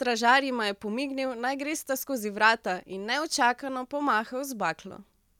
stražar jima je pomignil, naj gresta skozi vrata, in neučakano pomahal z baklo.